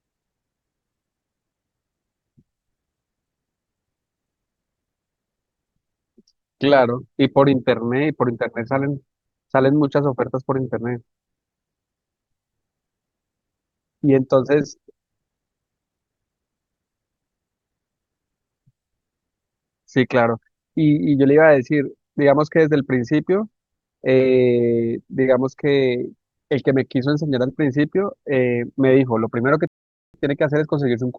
claro. Y por internet, y por internet salen, salen muchas ofertas por internet. Y entonces, sí, claro. Y, y yo le iba a decir, digamos que desde el principio, eh, digamos que el que me quiso enseñar al principio, eh, me dijo, lo primero que tiene que hacer es conseguirse un